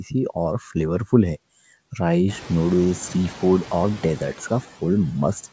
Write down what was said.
اور فلیورفل۔ رائس، نوڈل، سی فوڈ اور ڈیزرٹس کا فل مست